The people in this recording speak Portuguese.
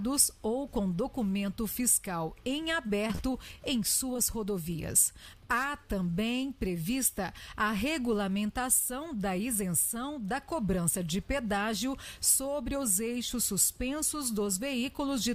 ou com documento fiscal em aberto em suas rodovias. Há também prevista a regulamentação da isenção da cobrança de pedágio sobre os eixos suspensos dos veículos de